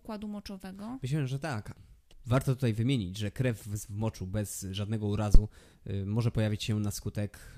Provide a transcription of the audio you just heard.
układu moczowego. Myślę, że tak. Warto tutaj wymienić, że krew w moczu bez żadnego urazu y, może pojawić się na skutek